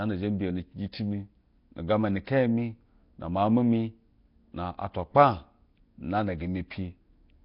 na zhe mbiyono cɛnjɛ ti mi, tu gamba ni kenye m na miauj mimi, na atwa kpaaj naa na nge mepi